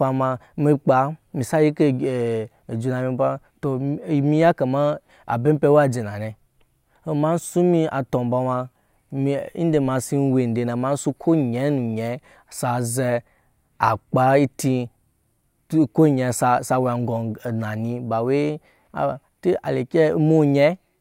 afaŋ ma emi kpaa emi sa yike ejuna mi ba to emi ya kama abem pe wa je nane so ema suŋ emi a tɔmbo ema ende ema we ende ne ema suŋ ko oŋyɛ nu ŋyɛɛ sa ze a kpaa eti duk ko oŋye sa we aŋgom na ni ba we tir ale kiyaye emu we oŋye